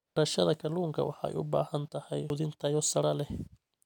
Beerashada kalluunka waxay u baahan tahay quudin tayo sare leh.